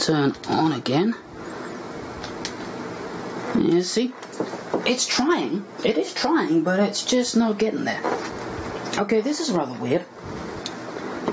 turn on again. You see? It's trying. It is trying, but it's just not getting there. Okay, this is rather weird.